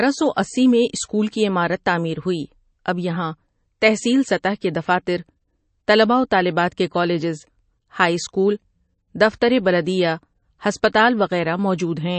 سو اسی میں سکول کی عمارت تعمیر ہوئی اب یہاں تحصیل سطح کے دفاتر، طلبا و طالبات کے کالجز، ہائی سکول، دفتر بلدیہ، ہسپتال وغیرہ موجود ہیں ۔